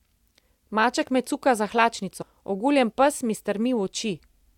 Maček me cuka za hlačnico, oguljen pes mi strmi v oči.